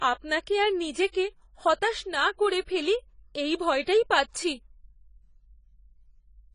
আপনাকে আর নিজেকে হতাশ না করে ফেলি এই ভয়টাই পাচ্ছি।